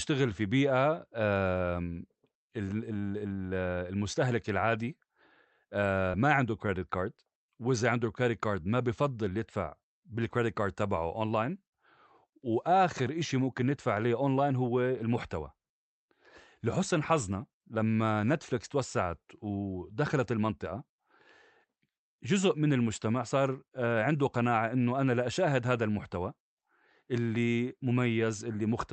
بنشتغل في بيئه المستهلك العادي آه، ما عنده كريدت كارد واذا عنده كريدت كارد ما بفضل يدفع بالكريدت كارد تبعه اونلاين واخر إشي ممكن ندفع عليه اونلاين هو المحتوى لحسن حظنا لما نتفلكس توسعت ودخلت المنطقه جزء من المجتمع صار آه، عنده قناعه انه انا لا اشاهد هذا المحتوى اللي مميز اللي